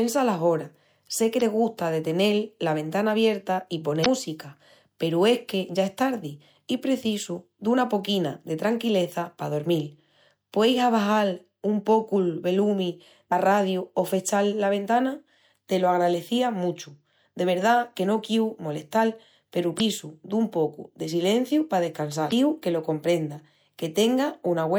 las oras. Sé que te gusta de tenel la ventana abierta i ponel música, peru es que ya es tardi i precisu duna poquina de tranquileza pa dormil. Pueis abaxal un pocu'l velumi arradiu o fechal la ventana? Te lo agralecía muchu. De verdá que no quiu molestal peru precisu dun pocu de silenciu pa descansal. Agraecíu que lo comprendas. Que tengas una